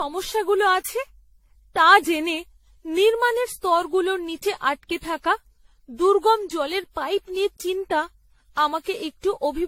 সমস্যাগুলো আছে, তা জেনে নির্মাণের স্তরগুলোর নিচে আটকে থাকা দুর্গম জলের পাইপ নিয়ে চিন্তা আমাকে একটু অভিভূত